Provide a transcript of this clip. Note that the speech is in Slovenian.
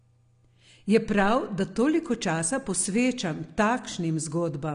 Je prav, da toliko časa posvečam takšnim zgodbam?